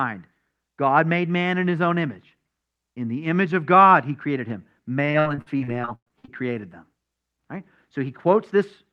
God made man in his own image. In the image of God, he created him. Male and female, he created them. Right. So he quotes this